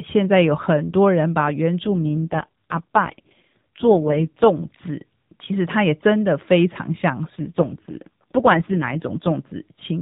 现在有很多人把原住民的阿拜作为粽子，其实它也真的非常像是粽子。不管是哪一种粽子，请